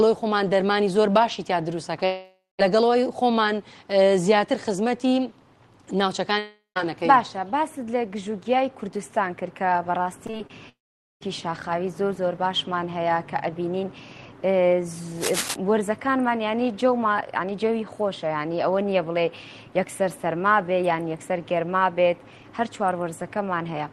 خۆمان دەرمانی زۆر باشی تیا دروستەکەین لەگەڵەوەی خۆمان زیاتر خزمەتی ناوچەکانی خۆمانەکەی باشە باست لە گژوگیای کوردستان کرد کە بەڕاستی شاخاوی زۆر زۆر باشمان هەیە کە ئەبینین. وەرزەکانمان ینی جوما ینی جەوی خۆشە ینی ئەوە نییە بڵێ یەکسەر سەرما بێ یان یەکسەر گەرما بێت هەر چوار وەرزەکەمان هەیە.